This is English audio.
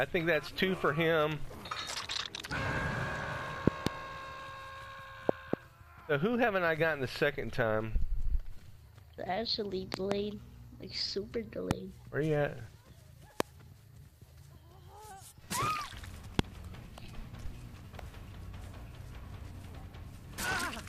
I think that's two for him. So who haven't I gotten the second time? Actually delayed. Like super delayed. Where you at?